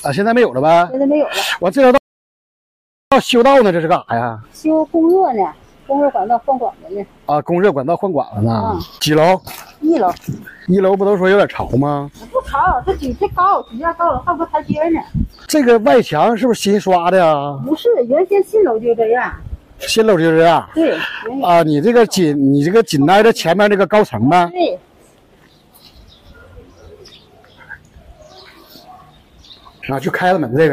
啊，现在没有了呗，现在没有了。完这条道修道呢，这是干啥呀？修供热呢，供热管道换管子呢。啊，供热管道换管子呢？几楼？一楼。一楼不都说有点潮吗？不潮，这底这高，底下高了，换个台阶呢。这个外墙是不是新刷的呀？不是，原先新楼就这样。新楼就这样。对。啊，你这个紧，你这个紧挨着前面那个高层呗？对。啊，就开了门这个